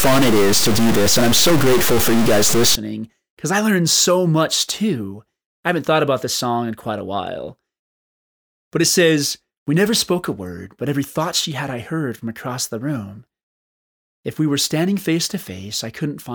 it is to do this. And I'm so grateful for you guys listening because I learned so much too. I haven't thought about this song in quite a while. But it says, We never spoke a word, but every thought she had I heard from across the room. If we were standing face to face, I couldn't find